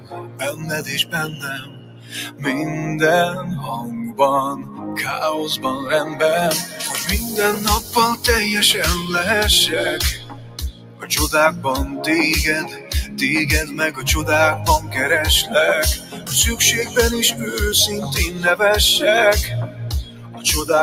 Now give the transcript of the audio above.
Benned és bennem Minden hangban Káoszban, rendben Hogy minden nappal teljesen lesek A csodákban téged Téged meg a csodákban kereslek A szükségben is őszintén nevessek A